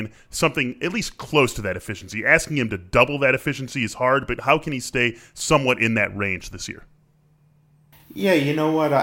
something at least close to that efficiency? Asking him to double that efficiency is hard, but how can he stay somewhat in that range this year? Yeah, you know what?